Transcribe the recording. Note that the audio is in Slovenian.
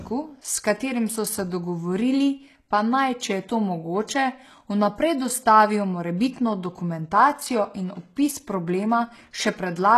s katerim so se dogovorili, pa naj, če je to mogoče, vnaprej dostavijo morebitno dokumentacijo in opis problema, še predlaga